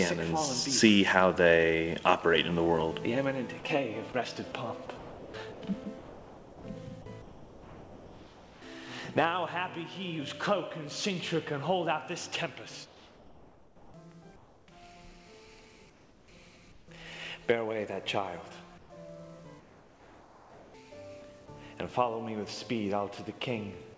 and see how they operate in the world. The eminent decay of wrested pomp. Now happy he whose cloak and cincture can hold out this tempest. Bear away that child, and follow me with speed out to the king.